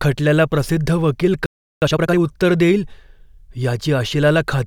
खटल्याला प्रसिद्ध वकील कशाप्रकारे उत्तर देईल याची अशिलाला खात्री